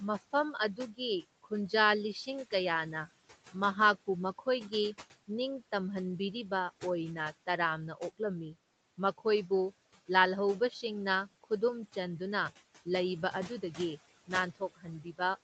ꯃꯐꯝ ꯑꯗꯨꯒꯤ ꯈꯨꯟꯖꯥ ꯂꯤꯁꯤꯡ ꯀꯌꯥꯅ ꯃꯍꯥꯛꯄꯨ ꯃꯈꯣꯢꯒꯤ ꯅꯤꯡꯇꯝꯍꯟꯕꯤꯔꯤꯕ ꯑꯣꯏꯅ ꯇꯔꯥꯝꯅ ꯑꯣꯛꯂꯝꯃꯤ, ꯃꯈꯣꯢꯕꯨ ꯂꯥꯜꯍꯧꯕꯁꯤꯡꯅ ꯈꯨꯗꯨꯝ ꯆꯟꯗꯨꯅ ꯂꯩꯕ ꯑꯗꯨꯗꯒꯤ ꯅꯥꯟꯊꯣꯛꯍꯟꯕꯤꯕ